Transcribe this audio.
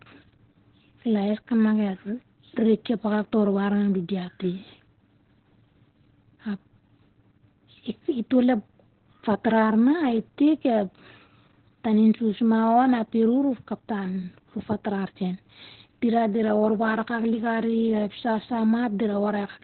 laies ka nak are kep akak toh warwar nun diati ap it itol ep fatrar na itik ep tanin sus ma on ap iru ru kaptan ru fatrar sen dira dira warwar akak lik arik ap ep sa sa ma dira warai akak